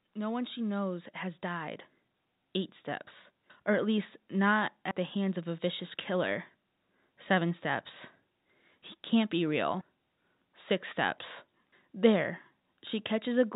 No one she knows has died eight steps, or at least not at the hands of a vicious killer, seven steps. He can't be real, six steps. There, she catches a